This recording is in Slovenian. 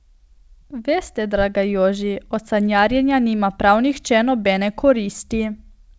Veste, draga Joži, od sanjarjenja nima prav nihče nobene koristi.